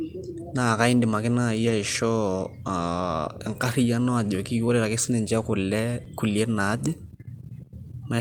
naa eedim ake sii nayie aishoo engarriyiano ajoki ore ake sininche kule kulie naaje